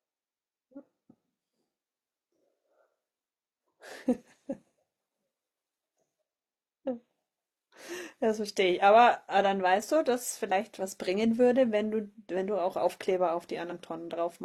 Das verstehe ich. Aber, ah, dann weißt du, dass vielleicht was bringen würde, wenn du, wenn du auch Aufkleber auf die anderen Tonnen drauf